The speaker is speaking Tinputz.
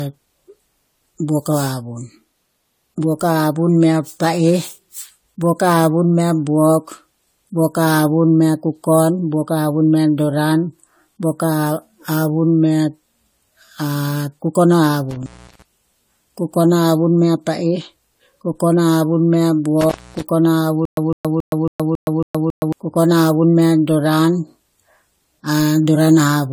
buok o havun. Buok a havun mea pa'eh, buok a havun mea bouk, buok ahavun mea kukon, buok a havun mea doran, buok a hav- havun mea kukon a havun. Kukon a havunn mea pa'eh, kukon a havun mea buok, kukon a havun kukon a havun mea doran, a, doran a